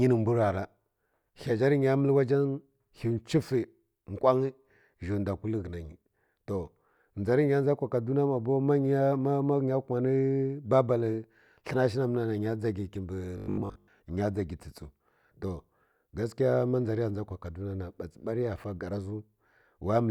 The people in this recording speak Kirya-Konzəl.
mbw rara hi zhi nya məl wadan hi wtsəf nkwanf zhi ndw kul rə ghəna nyi to dʒarə ghənya dʒa kwa kaduna ma bow ma ma ma nya kumani babl hə na shiw nə məl nyi na ni ghənya dʒugə mbə luma ni ghəya dʒagə tsə-tsəw to gasikyama dʒa rə ya dʒa kwa kadana na bats ba rə ya fa gar ziw wa məl